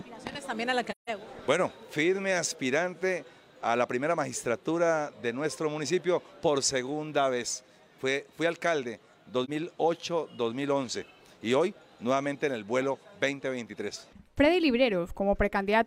¿Aspiraciones también a la alcaldía? De Buga. bueno, firme aspirante a la primera magistratura de nuestro municipio por segunda vez. fui alcalde 2008-2011 y hoy nuevamente en el vuelo 2023. Freddy Libreros, como precandidato